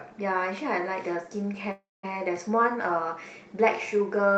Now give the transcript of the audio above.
ya actually I like the skincare there's one uh black sugar